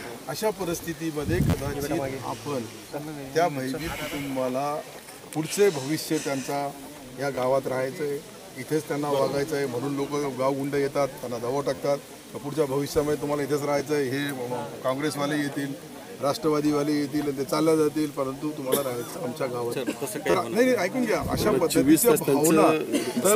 अशा परिस्थितीमध्ये कदाचित आपण त्या महिला कुटुंबाला पुढचे भविष्य त्यांचा या गावात राहायचंय इथेच त्यांना वागायचं आहे म्हणून लोक गावगुंड येतात त्यांना दवा टाकतात पुढच्या भविष्यामध्ये तुम्हाला इथेच राहायचं आहे हे काँग्रेसवाले येतील राष्ट्रवादीवाले येतील ते चालल्या जातील परंतु तुम्हाला राहायचं आमच्या गावात तर नाही ऐकून घ्या अशा पद्धतीच्या भावना तर